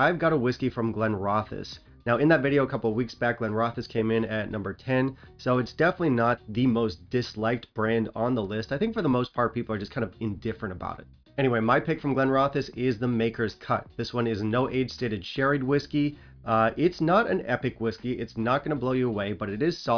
I've got a whiskey from Glenrothes. Now, in that video a couple weeks back, Glenrothes came in at number 10, so it's definitely not the most disliked brand on the list. I think for the most part, people are just kind of indifferent about it. Anyway, my pick from Glenrothes is the Maker's Cut. This one is no age-stated sherried whiskey. Uh, it's not an epic whiskey. It's not going to blow you away, but it is